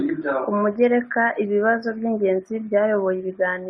umugereka ibibazo by ingenzi byayoboye ibiganiro